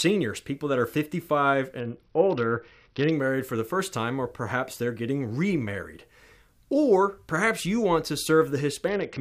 seniors, people that are 55 and older getting married for the first time, or perhaps they're getting remarried. Or perhaps you want to serve the Hispanic